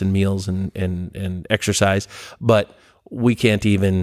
and meals and and and exercise, but we can't even